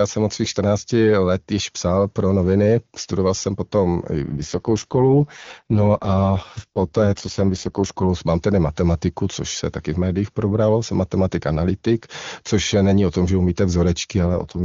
jsem od svých 14 let již psal pro noviny, studoval jsem potom vysokou školu, no a poté, co jsem vysokou školu, mám tedy matematiku, což se taky v médiích probralo, jsem matematik analytik, což není o tom, že umíte vzorečky, ale o tom,